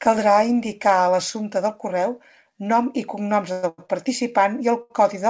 Caldrà indicar a l'assumpte del correu: nom i cognoms del participant i el codi